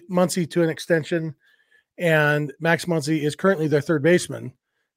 Muncy, to an extension, and Max Muncy is currently their third baseman.